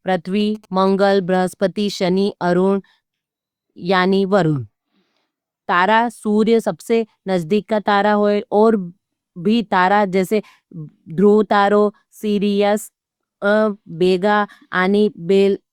प्रत्वी, मंगल, ब्रहस्पती, शणी, अरून, यानी वरून। तारा, सूर्य सबसे नज़दीक का तारा होई, और भी तारा, जैसे ध्रूव, तारो, सीरियस, बेगा, आणी